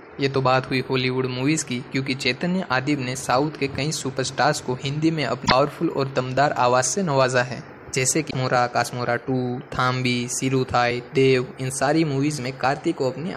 ये तो बात हुई हॉलीवुड मूवीज़ की क्योंकि चैतन्य आदिब ने साउथ के कई सुपरस्टार्स को हिंदी में अपनी पावरफुल और दमदार आवाज़ से नवाजा है जैसे कि कास्मोरा कास्मोरा टू थाम्बी सिरुथाई देव इन सारी मूवीज़ में कार्तिक को अपनी